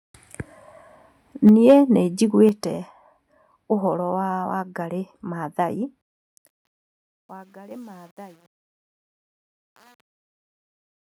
Niĩ nĩ njiguĩte ũhoro wa Wangarĩ Maathai. Wangarĩ Maathai arĩ mũtumia njamba